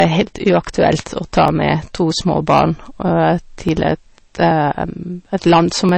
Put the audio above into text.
helt uaktuelt å ta med to små barn til et et land som er